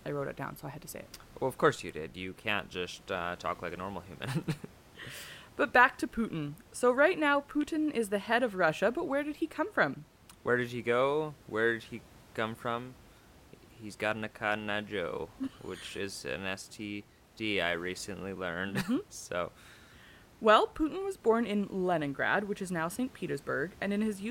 I wrote it down, so I had to say it. Well, of course you did. You can't just uh, talk like a normal human. but back to Putin. So, right now, Putin is the head of Russia, but where did he come from? Where did he go? Where did he come from? He's got an Cotton-Eye Joe, which is an ST D, I recently learned. Mm-hmm. so. Well, Putin was born in Leningrad, which is now St. Petersburg, and in his